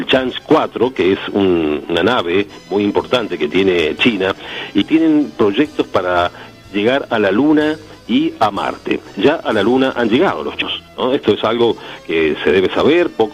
Chang 4, que es una nave muy importante que tiene China, y tienen proyectos para llegar a la Luna, y a Marte. Ya a la Luna han llegado los chinos. Esto es algo que se debe saber, pocos